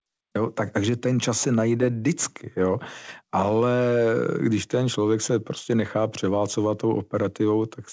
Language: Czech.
Jo? Tak, takže ten čas se najde vždycky, jo? ale když ten člověk se prostě nechá převálcovat tou operativou, tak